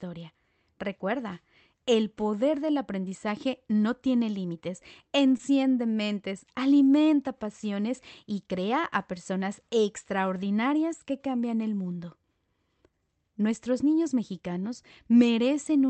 historia. Recuerda, el poder del aprendizaje no tiene límites, enciende mentes, alimenta pasiones y crea a personas extraordinarias que cambian el mundo. Nuestros niños mexicanos merecen